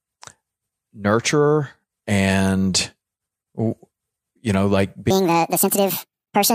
nurturer and you know, like being the the sensitive person